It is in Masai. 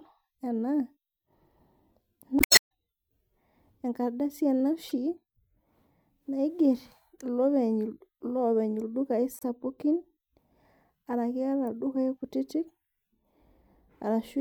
ena, enkardasi ena oshi naiger loopeny looldukai sapukin ,orashu ildukai sapukin ,arashu